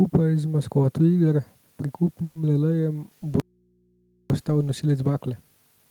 Skupaj z maskoto iger, prikupnim Lelejem, bo postal nosilec bakle.